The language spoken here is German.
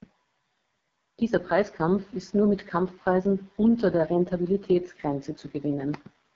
Dieser Preiskampf ist nur mit Kampfpreisen unter der Rentabilitätsgrenze zu gewinnen.